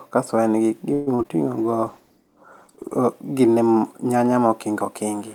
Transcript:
kasto en gi gimoting'o go nyanya mokingi okingi.